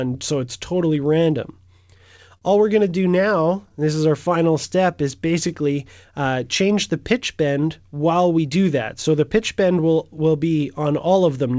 one, so it's totally random all we're going to do now, this is our final step, is basically uh, change the pitch bend while we do that. So the pitch bend will, will be on all of them